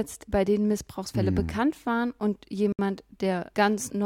bei denen Missbrauchsfälle mhm. bekannt waren und jemand der ganz neu